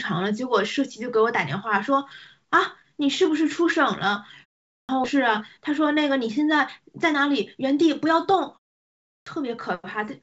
常了，结果社企就给我打电话说，啊，你是不是出省了？后是啊，他说那个你现在在哪里？原地不要动，特别可怕，这